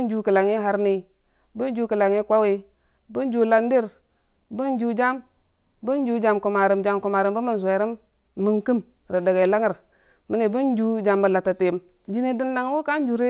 bən juu kəlangngi harni, bən juu kəlangngi kwawi, bən juu landir bən juu jam, bən juu jam kum morəm, jam kʊmmarəma bə mən suwe rəm məgkəm rə dəggai langgər, mənm rə dəggai langgər, mənm bən juu jam bə Lattɨtiyəm, jiini dəndang wu ka juure